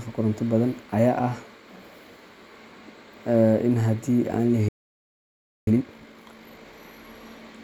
badan ayaa ah in haddii